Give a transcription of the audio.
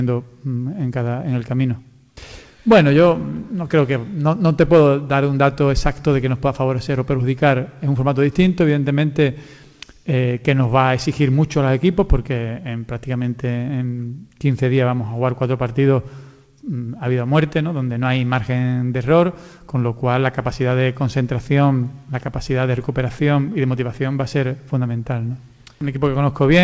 poniendo mm, en, cada, en el camino. Bueno, yo creo que, no, no, te puedo dar un dato exacto de que nos pueda favorecer o perjudicar. Es un formato distinto, evidentemente, eh, que nos va a exigir mucho a los equipos, porque en prácticamente en 15 días vamos a jugar cuatro partidos ha mm, habido muerte, ¿no? donde no hay margen de error, con lo cual la capacidad de concentración, la capacidad de recuperación y de motivación va a ser fundamental. un equipo que conozco bien,